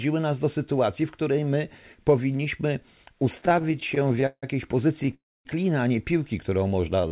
nas do sytuacji, w której my powinniśmy ustawić się w jakiejś pozycji klina, a nie piłki, którą można